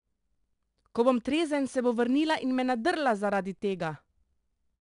Ko bom trezen, se bo vrnila in me nadrla zaradi tega!